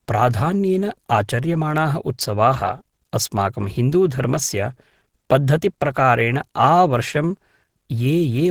प्राधान्येन आचर्यमाणाः उत्सवाः अस्माकं हिन्दूधर्मस्य पद्धतिप्रकारेण आवर्षं ये ये